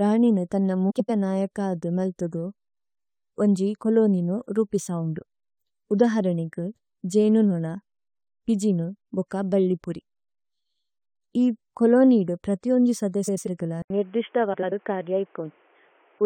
രനിന തന മുക്യ നയകദു മല്തദു ഓന്ജി കലോനിന രുപിസന്ദു। ഉദ്ധഹരനിഗു ജേനു നുന ഭിജിനു ബക്ക ബല്ലിപുരി। ഇദ്ധഹരനിഗു